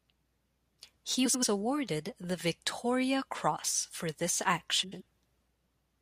He was awarded the Victoria Cross for this action.